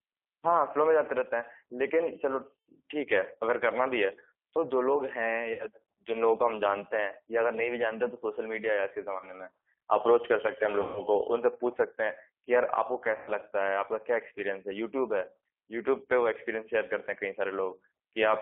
हाँ फ्लो में जाते रहते हैं लेकिन चलो ठीक है अगर करना भी है तो जो लोग हैं जिन लोगों को हम जानते हैं या अगर नहीं भी जानते तो सोशल मीडिया है आज के जमाने में अप्रोच कर सकते हैं हम को उनसे पूछ सकते हैं कि यार आपको कैसा लगता है आपका क्या एक्सपीरियंस है यूट्यूब है यूट्यूब पे वो एक्सपीरियंस शेयर करते हैं कई सारे लोग कि आप